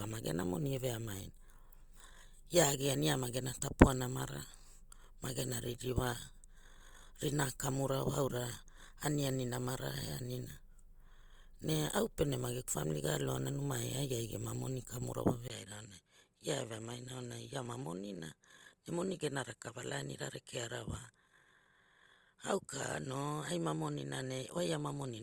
ma gera moni e veomai na ia a giara ia ma gera tapua namana ma gera ririwana kamura wa auna aniani namara e arina ne au pere wa geku famili ga alu aonai numai ai geri gema moni kamura wa veaira numa ia e veamaina numai ia wa moni na ne moni gera rakau a laini ra rekeara wa auka no ai ma monira ne wa ia ma monina